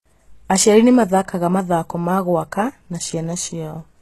Aciari nĩ mathakaga mathako ma gwaka na ciana ciao.